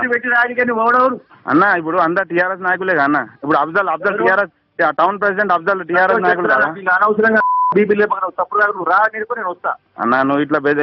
పేరు పెట్టి రాయనికే నువ్వు ఎవడెవరు అన్న ఇప్పుడు అంతా టీఆర్ఎస్ నాయకులే కానీ ఇప్పుడు అఫ్జల్ అఫ్జల్ టీఆర్ఎస్ టౌన్ ప్రెసిడెంట్ అఫ్జల్ టీఆర్ఎస్ నాయకులు అనవసరంగా బీబీలే నువ్వు తప్పుడు నువ్వు రా నీకు నేను వస్తా నన్ను ఇట్లా